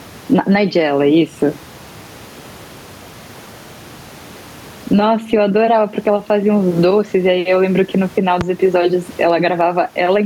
Na- Nigella, isso. Nossa, eu adorava porque ela fazia uns doces, e aí eu lembro que no final dos episódios ela gravava ela